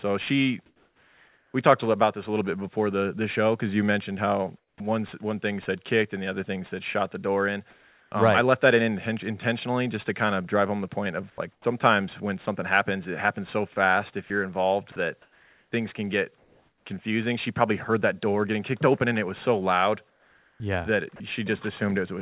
So she we talked about this a little bit before the the show because you mentioned how one one thing said kicked and the other thing said shot the door in. Um, right. I left that in intentionally just to kind of drive home the point of like sometimes when something happens, it happens so fast if you're involved that things can get confusing. She probably heard that door getting kicked open and it was so loud yeah. that she just assumed it was,